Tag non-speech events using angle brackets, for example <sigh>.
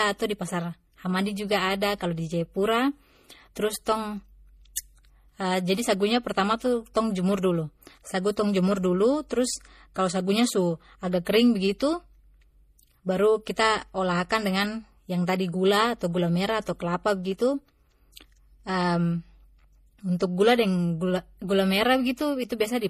ato di pasar hamadi juga ada kalo di jayapura trus tong <hesitation> jadi sagunya pertama tu tong jemur dulu sagu tong jemur dulu trus kalo sagunya su agak kering begitu baru kita olah akan dengan yang tadi gula ato gula merah ato kelapa begitu <hesitation> untuk gula deng gula merah begitu itu di